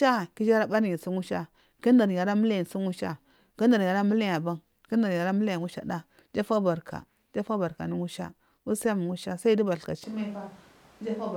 iju afubarka ku ununyi ara muliyi su ngusha ku unuriyi ara muliyi su ngusha ku unuuyi ara muleyi aban ku unuriyi ara muliyi ngusha iju afubarka iju afubarka anu ngusha usim ngusha sayi giyu bathka chu mafia iju